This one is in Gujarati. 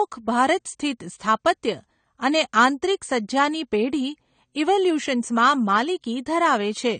ભારત સ્થિત સ્થાપત્ય અને આંતરિક સજ્જાની પેઢી ઇવોલ્યૂશન્સમાં માલિકી ધરાવે છે.